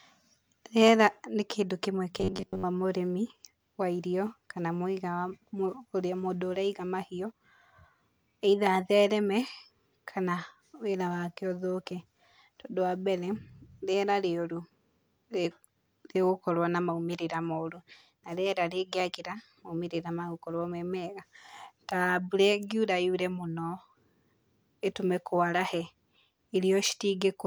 Rĩera nĩ kĩndũ kĩmwe kĩngĩtũma mũrĩmi wa irio kana muiga, mũndũ ũraiga mahĩu either athereme kana wĩra wake ũthũke tondũ wambere rĩera rĩurũ rĩgíũkorwo na maũmĩrĩra moru na rĩera rĩngĩagĩra maũmĩrĩra megũkorwo me mega. Ta mbũra ĩngĩura yure mũno ĩtũme kwarahe irio citingĩkũra